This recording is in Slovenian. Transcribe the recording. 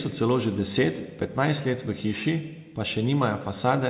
so celo že deset, petnajst let v hiši, pa še nimajo fasade